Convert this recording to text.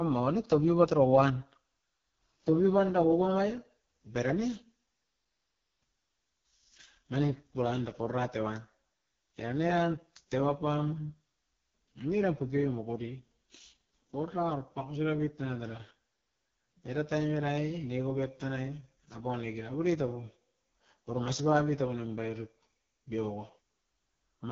pan mauanit toviuva toro uan. Toviuvanda kokomai tera ne, manip puranda porat evan, enian tewa pan nuiran puki mokori ororau pakusira bitana dara era tain erai niurovit tanai abua nekera uborito oro masita nitouo nom berut bioko.